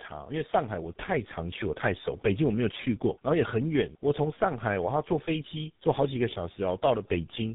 差，因为上海我太常去，我太熟，北京我没有去过，然后。也很远，我从上海，我要坐飞机，坐好几个小时哦，到了北京。